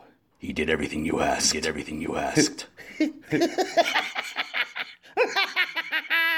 He did everything you asked.